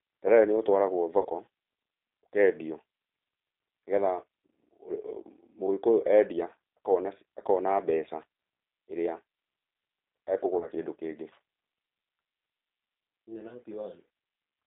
Terere nĩũtwaragũo thoko, ũkendio nĩgetha Mũgĩkũyũ endia, akona cir akona mbeca ĩrĩa ekũgũra kĩndũ kĩngĩ.